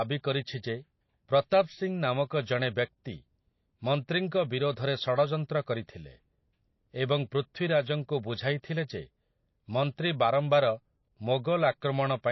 ଦାବି କରିଛି ଯେ ପ୍ରତାପ ସିଂ ନାମକ ଜଣେ ବ୍ୟକ୍ତି ମନ୍ତ୍ରୀଙ୍କ ବିରୋଧରେ ଷଡ଼ଯନ୍ତ୍ର କରିଥିଲେ ଏବଂ ପୃଥ୍ୱୀରାଜଙ୍କୁ ବୁଝାଇଥିଲେ ଯେ ମନ୍ତ୍ରୀ ବାରମ୍ବାର ମୋଗଲ ଆକ୍ରମଣ